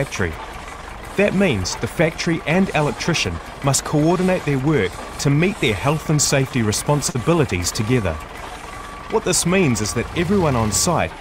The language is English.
factory. That means the factory and electrician must coordinate their work to meet their health and safety responsibilities together. What this means is that everyone on site